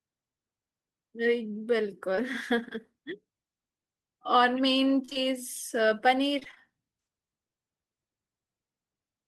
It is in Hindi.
बिल्कुल और मेन चीज पनीर